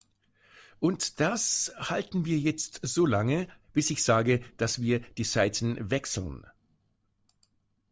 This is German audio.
Und das halten wir jetzt so lange, bis ich sage, dass wir die Seiten wechseln.